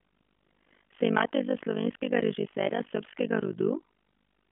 Se imate za slovenskega režiserja srbskega rodu?